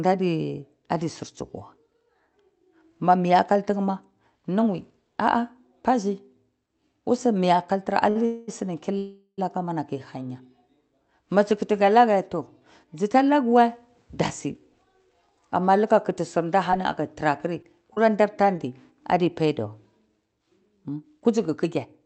adi zur tsukwamai ma mi ata kaltukma nukwi a pasi utsi mi ata kaltura ani sini killaka mana ki hanya matsu kuti ka laka toh tsuta lakuwa dazi amma luka kuh sirtahani kakaturakari kura danta laka baidawa kutsi kuke